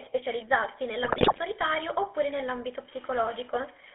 specializzarti nell'ambito sanitario oppure nell'ambito psicologico.